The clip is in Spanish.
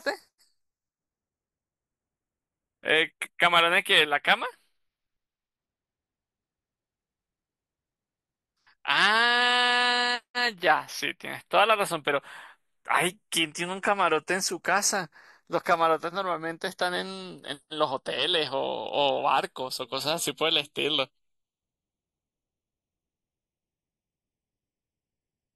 Eh, c- ¿camarones que ¿La cama? Ah, ya, sí, tienes toda la razón, pero, ay, ¿quién tiene un camarote en su casa? Los camarotes normalmente están en, en los hoteles o, o barcos o cosas así por el estilo.